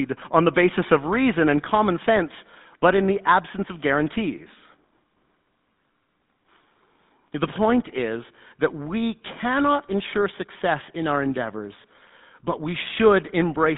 on the basis of reason and common sense, but in the absence of guarantees. The point is that we cannot ensure success in our endeavors, but we should embrace